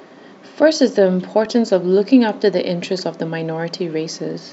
first is the importance of looking after the interest of the minority races